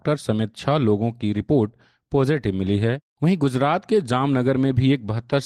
doctor समेत छह लोगों की रिपोर्ट पॉजिटिव मिली है वहीं गुजरात के जामनगर में भी एक बहत्तर